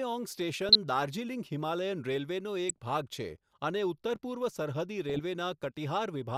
station Darjeeling Himalayan રેલ્વેનો એક ભાગ છે અને ઉત્તરપૂર્વ સરહદી રેલ્વેના કટિહાર